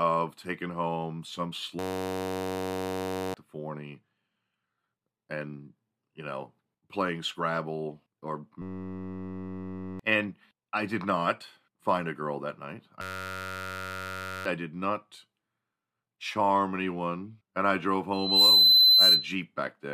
of taking home some slutty to Forney and, you know, playing Scrabble or And I did not find a girl that night. I I did not charm anyone, and I drove home alone. I had a Jeep back